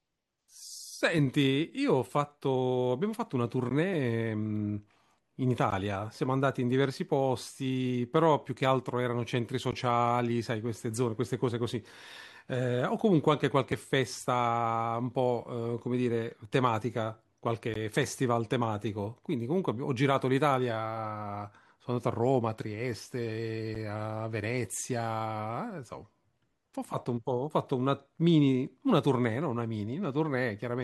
Senti, io ho fatto, abbiamo fatto una tournée, ehm, in Italia, siamo andati in diversi posti, però più che altro erano centri sociali, sai, queste zone, queste cose così. Eh, o comunque anche qualche festa un po', eh, come dire, tematica, qualche festival tematico. Quindi comunque ho girato l'Italia, sono andato a Roma, a Trieste, a Venezia, eh, insomma, ho fatto un po', ho fatto una mini, una tournée, no, una mini, una tournée, chiaramente